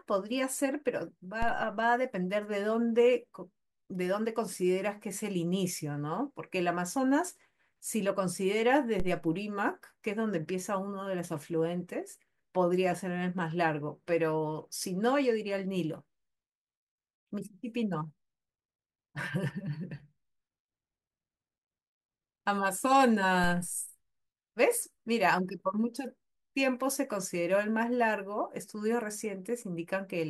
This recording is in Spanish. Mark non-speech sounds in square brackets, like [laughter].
podría ser, pero va, a- va a depender de dónde, co- de dónde consideras que es el inicio, ¿no? Porque el Amazonas, si lo consideras desde Apurímac, que es donde empieza uno de los afluentes, podría ser el más largo, pero si no, yo diría el Nilo. Mississippi no. [laughs] Amazonas. ¿Ves? Mira, aunque por mucho tiempo se consideró el más largo, estudios recientes indican que el